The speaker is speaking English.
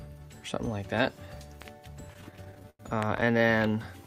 something like that. Uh, and then